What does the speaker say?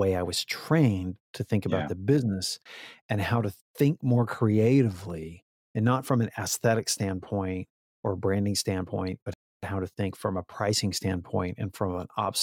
way I was trained to think about yeah. the business and how to think more creatively and not from an aesthetic standpoint or branding standpoint, but how to think from a pricing standpoint and from an ops